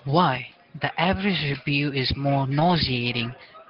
Why, the average review is more nauseating